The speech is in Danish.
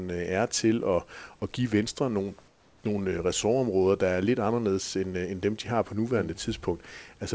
øh, er til at, at give Venstre nogle nogle øh, ressortområder, der er lidt anderledes end, øh, end dem, de har på nuværende tidspunkt. Altså